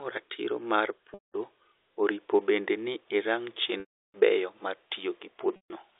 ratiro mar puodho, oripo bende ni irango chenro mabeyo mar tiyo gi puodho no